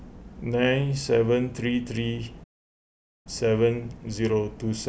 nine seven three three seven zero two